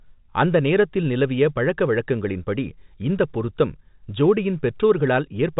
அந்த நேரத்தில் நிலவிய பழக்கவழக்கங்களின்படி, இந்தப் பொருத்தம், ஜோடியின் பெற்றோர்களால்